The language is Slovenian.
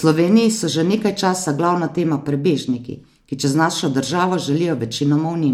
Sloveniji so že nekaj časa glavna tema prebežniki, ki čez našo državo želijo večinoma v